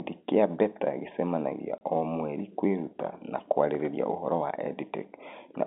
kĩa BETER gĩcemanagia o mweri kwĩruta na kwarĩrĩria ũhoro wa EdTech na